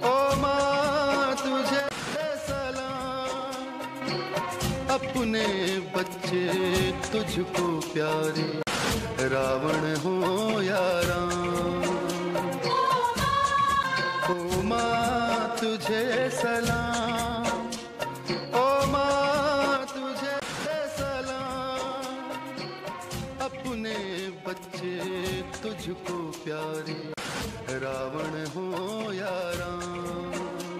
ओ माँ तुझे सलाम अपने बच्चे तुझको प्यारे रावण हो या राम ओ माँ तुझे सलाम कितने बच्चे तुझको प्यारे रावण हो या राम